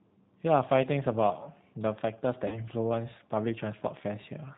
here are five things about the factors that influence public transport fares here